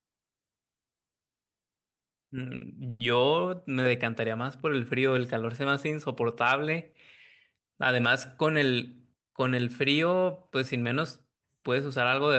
Mm, Yo me decantaría más por el frío, el calor se me hace insoportable. Además, con el, con el frío, pues sin menos puedes usar algo de